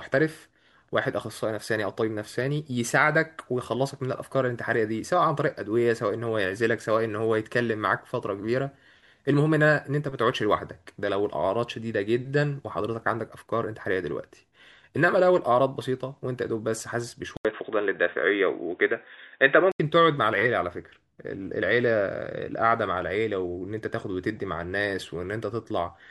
محترف واحد أخصائي نفساني أو طبيب نفساني يساعدك ويخلصك من الأفكار الانتحارية دي سواء عن طريق أدوية سواء إن هو يعزلك سواء إن هو يتكلم معاك فترة كبيرة المهم ان أنا- ان انت ما تقعدش لوحدك ده لو الاعراض شديده جدا وحضرتك عندك افكار انتحاريه دلوقتي انما لو الاعراض بسيطه وانت يا دوب بس حاسس بشويه فقدان للدافعيه وكده انت ممكن تقعد مع العيله على فكره ال- العيله القعده مع العيله وان انت تاخد وتدي مع الناس وان انت تطلع